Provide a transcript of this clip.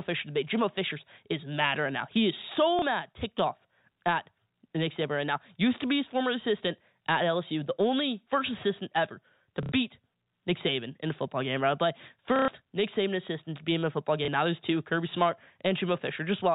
Fisher debate. Jimbo Fisher's is mad right now. He is so mad, ticked off at Nick Saban right now. Used to be his former assistant at LSU, the only first assistant ever to beat Nick Saban in the football game right? But First, Nick Saban assistant to be in the football game. Now there's two, Kirby Smart and Jimbo Fisher. Just wild